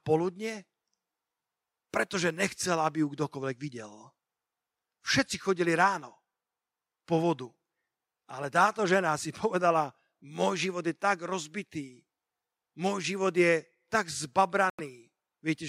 poludnie? pretože nechcela, aby ju kdokoľvek videl. Všetci chodili ráno po vodu. Ale táto žena si povedala, môj život je tak rozbitý, môj život je tak zbabraný. Viete,